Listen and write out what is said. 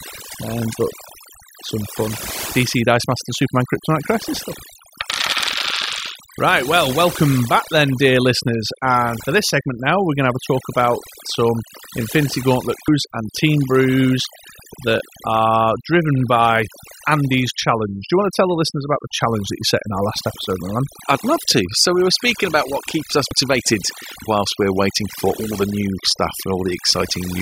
um, but some fun DC Dice Master Superman Kryptonite Crisis stuff. Right, well, welcome back then, dear listeners. And for this segment now, we're going to have a talk about some Infinity Gauntlet combos and team brews that are driven by Andy's challenge. Do you want to tell the listeners about the challenge that you set in our last episode, my man? I'd love to. So we were speaking about what keeps us motivated whilst we're waiting for all the new stuff and all the exciting new